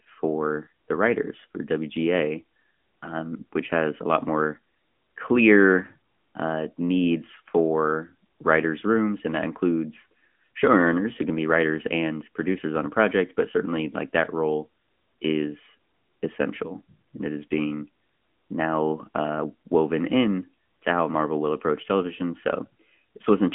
for the writers for WGA, um, which has a lot more clear uh, needs for writers' rooms, and that includes showrunners who can be writers and producers on a project, but certainly like that role is essential and it is being now uh, woven in to how Marvel will approach television. So this wasn't